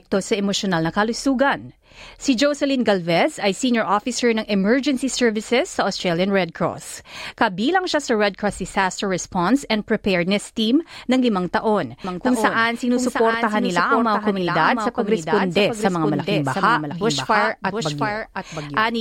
epekto sa emosyonal na kalusugan. Si Jocelyn Galvez ay Senior Officer ng Emergency Services sa Australian Red Cross. Kabilang siya sa Red Cross Disaster Response and Preparedness Team ng limang taon, kung saan sinusuportahan nila ang mga komunidad sa pagresponde sa mga malaking baha, bushfire at bagyo. Aniya,